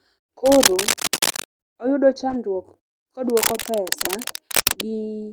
Koro oyudo chandruok koduoko pesa gi